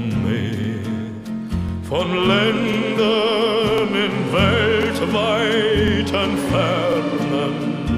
Meer, von Ländern in weltweiten Fernen.